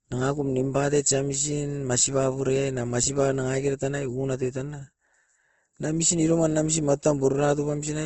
nangapum nimpadet junction masibabure na masiba nangakera tanai unat toutana, na misin iroan na misim matam burara tou wamsin nai